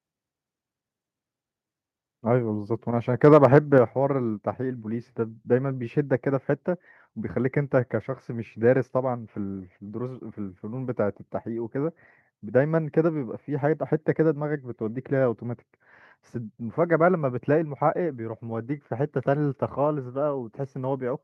ايوه بالظبط وانا عشان كده بحب حوار التحقيق البوليسي ده دايما بيشدك كده في حته وبيخليك انت كشخص مش دارس طبعا في ال- في الدروس في الفنون بتاعه التحقيق وكده دايما كده بيبقى في حته حته كده دماغك بتوديك ليها اوتوماتيك بس المفاجاه بقى لما بتلاقي المحقق بيروح موديك في حته تالته خالص بقى وتحس ان هو بيعك